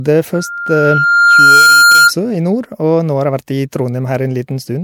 Bodde først sju år i Tromsø, i nord, og nå har jeg vært i Trondheim her en liten stund.